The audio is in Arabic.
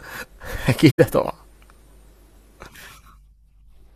اكيد هتقع